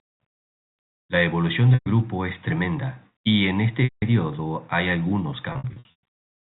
La evolución grupo es tremenda, y en este periodo hay algunos cambios.